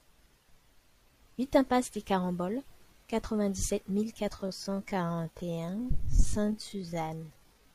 huit impasse des Caramboles, quatre-vingt-dix-sept mille quatre cent quarante et un Sainte-Suzanne